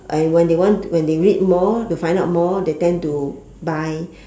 and when they want when they read more to find out more they tend to buy